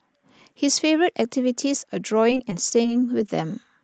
his favourite activities are drawing and singing with them